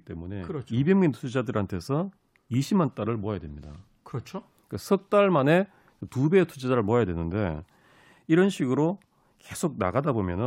때문에 그렇죠. 200명 투자들한테서 자 20만 달러를 모아야 됩니다. 그렇죠. 그러니까 석 달 만에 두 배의 투자자를 모아야 되는데 이런 식으로 계속 나가다 보면은